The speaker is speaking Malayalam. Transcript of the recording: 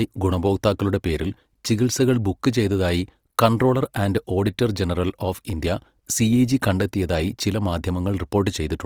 ഗുണഭോക്താക്കളുടെ പേരിൽ ചികിത്സകൾ ബുക്ക് ചെയ്തതായി controller and auditor general of India CAG കണ്ടെത്തിയതായി ചില മാധ്യമങ്ങൾ റിപ്പോർട്ട് ചെയ്തിട്ടുണ്ട്.